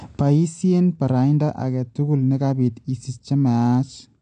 Bayiisyee barayinta aketukul nekabik isich che maache